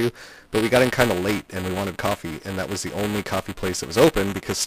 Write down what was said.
do. But we got in kind of late and we wanted coffee, and that was the only coffee place that was open because